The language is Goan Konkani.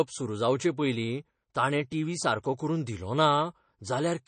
कप सुरू जावचेपयलीं ताणे टीव्ही सारको करून दिलोना जाल्यार